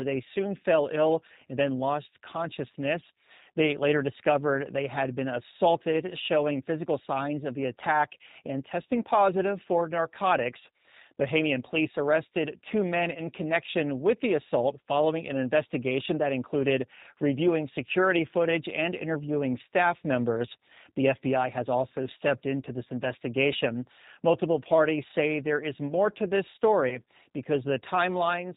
they soon fell ill and then lost consciousness. They later discovered they had been assaulted, showing physical signs of the attack and testing positive for narcotics. Bahamian police arrested two men in connection with the assault following an investigation that included reviewing security footage and interviewing staff members. The FBI has also stepped into this investigation. Multiple parties say there is more to this story because the timelines,